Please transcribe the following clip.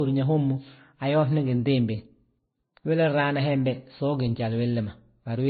húrin yaa hommu ayoofni gintimbi; Wili raana hembe so ugí njali willi ma. Bari we